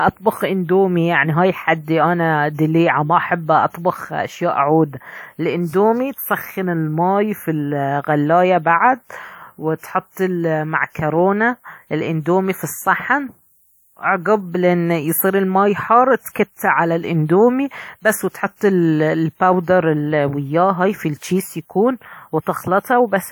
اطبخ اندومي يعني هاي حدي انا دليعة ما احب اطبخ اشياء عوده الاندومي تسخن الماي في الغلاية بعد وتحط المعكرونة الاندومي في الصحن عقب لين يصير الماي حار تكته على الاندومي بس وتحط الباودر الي وياه هاي في الجيس يكون وتخلطه وبس